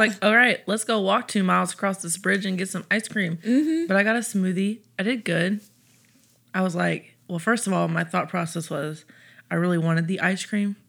like, all right, let's go walk two miles across this bridge and get some ice cream. Mm-hmm. But I got a smoothie. I did good. I was like, well, first of all, my thought process was I really wanted the ice cream.